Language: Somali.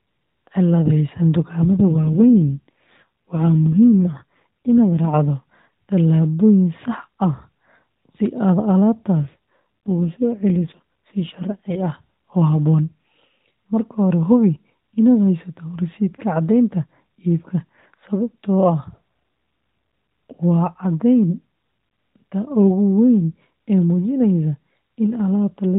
cilladaysan dukaamada waaweyn, waxaa muhiim ah inaad raacdo talaabooyin sax ah si aad alaabtaas ugu soo celiso si sharci ah oo habboon. Marka hore, hubi inaad haysato rasiidka caddeynta iibka, sababtoo ah waa caddeynta ugu weyn ee muujinaysa in alaabta